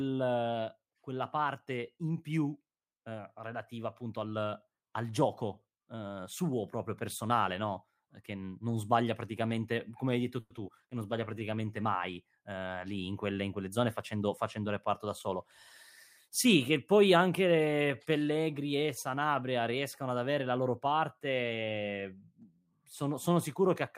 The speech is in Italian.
quel, quella parte in più eh, relativa appunto al, al gioco eh, suo proprio personale, no? che non sbaglia praticamente, come hai detto tu, che non sbaglia praticamente mai eh, lì in quelle, in quelle zone facendo, facendo reparto da solo. Sì, che poi anche Pellegri e Sanabria riescano ad avere la loro parte, sono, sono sicuro che